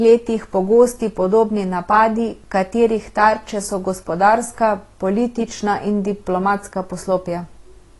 letih pogosti podobni napadi, katerih tarče so gospodarska, politična in diplomatska poslopja.